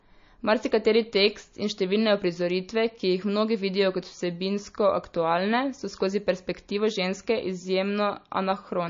Marsikateri tekst in številne uprizoritve, ki jih mnogi vidijo kot vsebinsko aktualne, so skozi perspektivo ženske izjemno anahrone.